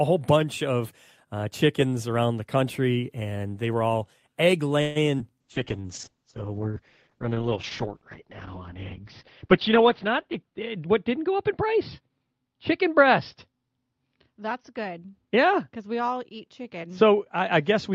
a whole bunch of uh, chickens around the country, and they were all egg laying chickens. So we're running a little short right now on eggs. But you know what's not? It, it, what didn't go up in price? Chicken breast. That's good. Yeah. Because we all eat chicken. So I, I guess we